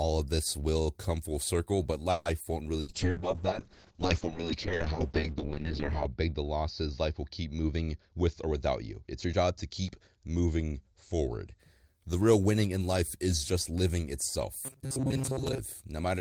all of this will come full circle, but life won't really care about that. Life won't really care how big the win is or how big the loss is. Life will keep moving with or without you. It's your job to keep moving forward. The real winning in life is just living itself. It's a win to live. No matter